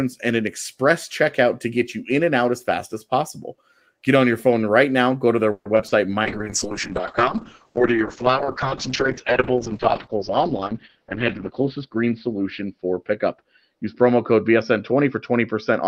and an express checkout to get you in and out as fast as possible. Get on your phone right now, go to their website, mygreensolution.com, order your flower, concentrates, edibles, and topicals online, and head to the closest green solution for pickup. Use promo code BSN20 for 20%